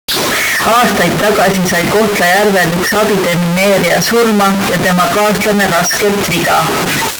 Aastaid tagasi sai Kohtla-Järvel üks abidemineerija surma ja tema kaaslane raskelt viga.